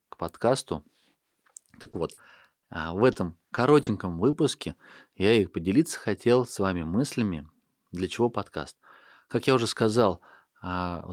к подкасту. Так вот, а в этом коротеньком выпуске я их поделиться хотел с вами мыслями, для чего подкаст. Как я уже сказал, а,